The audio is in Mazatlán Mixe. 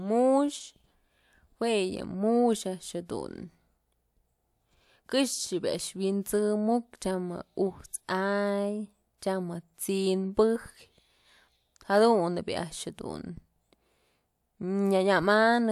mu'uxë, jue yë mu'ux a'ax jedun këxë a'ax dun wi'insëmuk tyam je'e ut's a'ay tyam je'e ts'in bëjyë jadun bi'i a'ax jedun nyëmanë